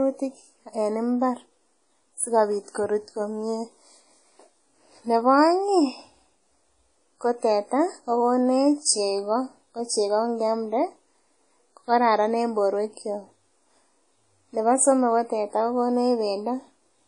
minutik en mbar sikobit korut komie. Nebo oeng ih ko teta kokonech chego ko chego ngiamde kokararan en borwek kyok nebo somok ko teta kokonech bendo,